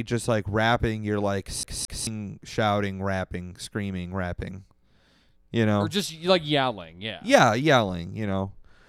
just like rapping, you're like sing, shouting, rapping, screaming, rapping. You know, or just like yelling, yeah, yeah, yelling. You know,